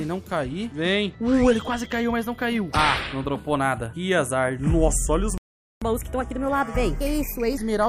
não cair. Vem. Uh, ele quase caiu, mas não caiu. Ah, não dropou nada. Que azar. Nossa, olha os baús que estão aqui do meu lado, Vem. Que isso, é esmeralda